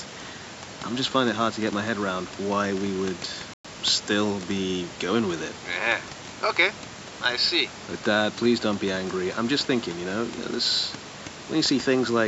I'm just finding it hard to get my head around why we would still be going with it. Yeah. Uh-huh. Okay. I see. Look, Dad, please don't be angry. I'm just thinking, you know, you know this. When you see things like